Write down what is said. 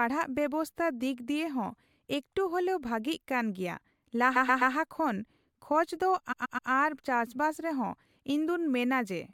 ᱯᱟᱲᱦᱟᱜ ᱵᱮᱵᱚᱥᱛᱷᱟ ᱫᱤᱠ ᱫᱤᱭᱮ ᱦᱚᱸ ᱮᱠᱴᱩ ᱦᱚᱞᱮᱭᱳ ᱵᱷᱟᱜᱮᱜ ᱠᱟᱱ ᱜᱮᱭᱟ ᱞᱟᱦᱟ ᱠᱷᱚᱱ ᱠᱷᱚᱡ ᱫᱚ ᱟᱨ ᱪᱟᱥᱵᱟᱥ ᱨᱮᱦᱚᱸ ᱤᱧ ᱫᱩᱧ ᱢᱮᱱᱟ ᱡᱮ᱾